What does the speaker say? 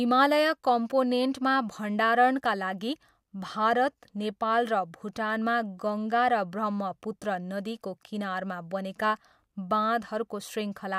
हिमालय कम्पोनेन्टमा भण्डारणका लागि भारत, नेपाल र भुटानमा गङ्गा र ब्रह्मपुत्र नदीको किनारमा बनेका बाँधहरूको शृङ्खला